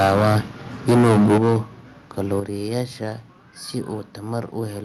bilaabaa inuu gubo kalooriyeyaasha si uu tamar u helo,